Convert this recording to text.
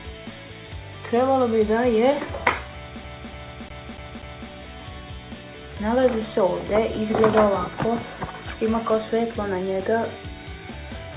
Trebalo bi da je... Nalazi se ovdje, izgleda ovako. Ima kao svetlo na njega,